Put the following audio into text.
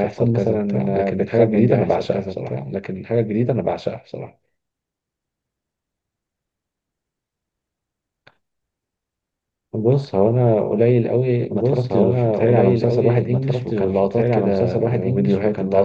فتكون مثلا آه، بتخمن دي هيحصل كذا بتاع لكن الحاجه الجديده انا بعشقها بصراحه بص هو انا قليل قوي ما اتفرجتش غير بتهيألي على مسلسل واحد انجلش وكان